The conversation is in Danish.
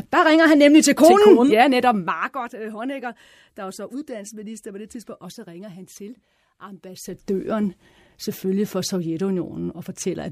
Der ringer han nemlig til konen. Til konen. Ja, netop Margot øh, Honecker, der er jo så uddannelsesminister på det tidspunkt. Og så ringer han til ambassadøren selvfølgelig for Sovjetunionen og fortæller, at